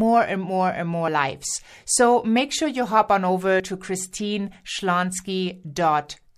more and more and more lives. So make sure you hop on over to christineschlonski.com,